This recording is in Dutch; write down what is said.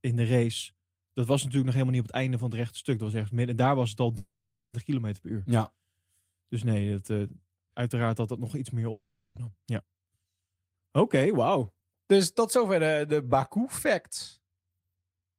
in de race dat was natuurlijk nog helemaal niet op het einde van het rechte stuk. Dat was echt midden. En daar was het al km per uur. Ja. Dus nee, eh, uiteraard had dat nog iets meer dan. Ja. Oké, okay, wauw. Dus tot zover de, Baku facts.